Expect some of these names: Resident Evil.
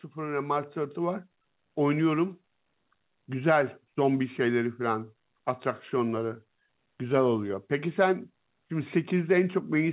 sıfırın remastered'ı var. Oynuyorum. Güzel. Zombi şeyleri falan. Atraksiyonları. Güzel oluyor. Peki sen şimdi sekizde en çok neyi